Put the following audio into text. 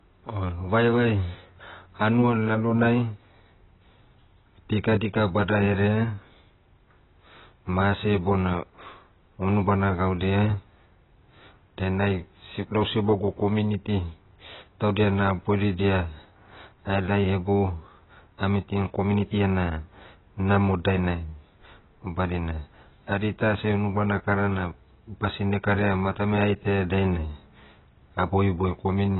O vaevae, hanua lalonai, dikadika badaherea, mase bona, hounubana gaudia, dainai sib- lau sibogu community, taudia na boiridia, ahelai hebou, ah meeting community ena, namo dainai. Badina, hari ta seh unubana karana, basine karaia matamai aitaia dainai, ah boiboi community